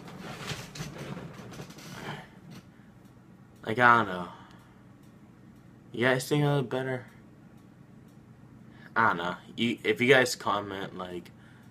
like I don't know you guys think I look better? I don't know. You, if you guys comment, like,